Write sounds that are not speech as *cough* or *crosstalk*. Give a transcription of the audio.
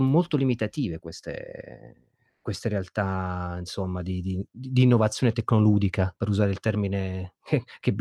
molto limitative queste, queste realtà insomma, di, di, di, innovazione tecnologica, per usare il termine *laughs* che, che